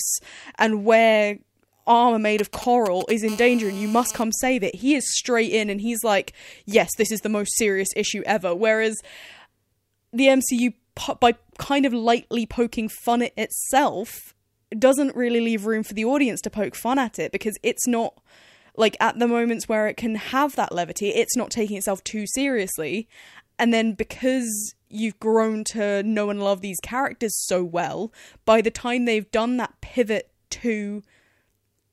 and wear armor made of coral, is in danger and you must come save it, he is straight in and he's like, yes, this is the most serious issue ever. Whereas the MCU, by kind of lightly poking fun at itself, doesn't really leave room for the audience to poke fun at it because it's not like at the moments where it can have that levity, it's not taking itself too seriously. And then because you've grown to know and love these characters so well, by the time they've done that pivot to